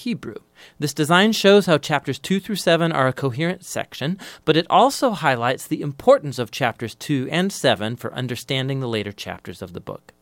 Hebrew. This design shows how chapters 2 through 7 are a coherent section, but it also highlights the importance of chapters 2 and 7 for understanding the later chapters of the book.